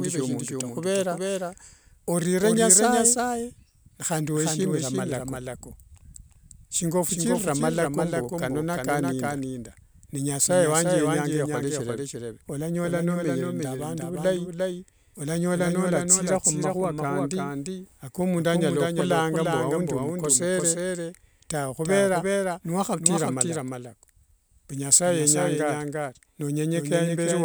khwiva shindu shio mundu taa khuvera orire nasaye handi weshimire malako. Shinga ofukire malako kano nikaninda, ni nasaye wanje yenyanga khole shireve walanyola nomenyere ne vandu vhulai walanyola nolathire umakhua kandi komundu anyala ukhulanga mbu aundi omukosere tawe khuvera niwakhatira malako mbu nyasaye yenyanga ari, nonyenyekeya